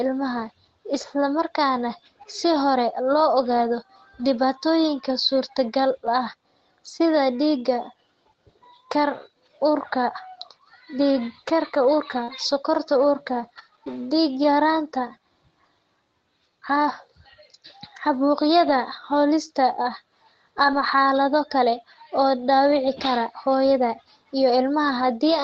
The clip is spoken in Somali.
ilmaha, isla markaana si hore loo ogaado dhibaatooyin suurtagal ah sida dhiig karka uurka, sonkorta uurka, dhiig-yaraan, caabuqyada halista ah, ama xaalado kale oo dhaawici kara hooyada iyo ilmaha haddii